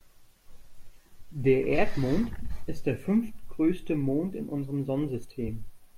Der Erdmond ist der fünftgrößte Mond in unserem Sonnensystem.